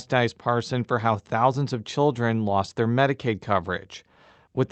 chastised Parson for how thousands of children lost their Medicaid coverage. With